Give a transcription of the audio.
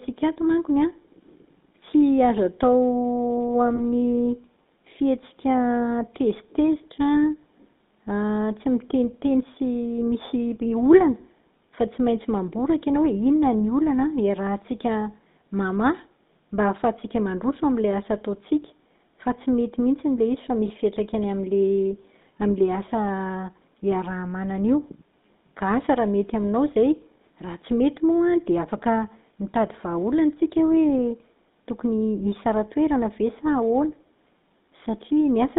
ataontsika ao mankony an, tsy azo atao amin'ny fihetsika tezitezitra, tsy miteniteny sy misy olana fa tsy maintsy mamboraka ianao hoe inona ny olana iarahantsika mamaha, mba ahafahantsika mandroso amin'ilay asa ataontsika. Fa tsy mety mihitsiny ilay izy fa misy fiantraikany amin'ilay amin'ilay asa iaraha-manana io. Ka asa raha mety aminao izay? Raha tsy mety moa an, dia afaka mitady vahaolana isika hoe tokony hisara-toerana ve sa ahoana satria ny asa